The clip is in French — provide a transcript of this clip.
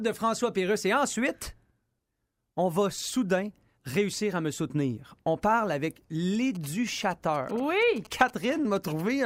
de François Pérus. Et ensuite, on va soudain réussir à me soutenir. On parle avec l'éducateur. Oui. Catherine m'a trouvé